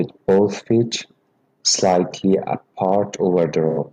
with both feet slightly apart over the rope.